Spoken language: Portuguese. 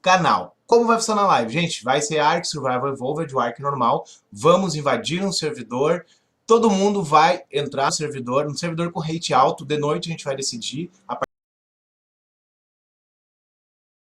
canal. Como vai funcionar a live? Gente, vai ser Ark Survival Evolved, o Ark normal. Vamos invadir um servidor. Todo mundo vai entrar no servidor, no servidor com rate alto. De noite a gente vai decidir, a partir rate